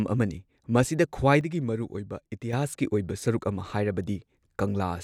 ꯑꯃꯅꯤ ꯃꯁꯤꯗ ꯈ꯭ꯋꯥꯏꯗꯒꯤ ꯃꯔꯨꯑꯣꯏꯕ ꯏꯇꯤꯍꯥꯁꯀꯤ ꯑꯣꯏꯕ ꯁꯔꯨꯛ ꯑꯃ ꯍꯥꯏꯔꯕꯗꯤ ꯀꯪꯂꯥ